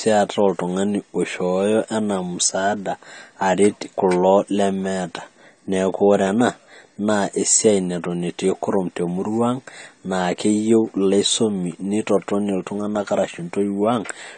sii ataa oltung'ani oishooyo anaa musaada aret kulo lemeeta. Neeku ore ena naa esiai neton etii kuum te murua ang. neeku keyieu ilaisumak, nitoton iltunganak ashu ntoiwuo ang'